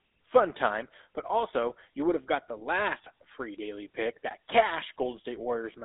fun time. But also, you would have got the last free daily pick, that cash Golden State Warriors